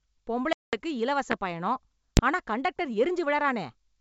பொம்பளைங்களுக்கு இலவச பயணம், ஆனா கண்டக்டர் எறிஞ்சு விழறானே.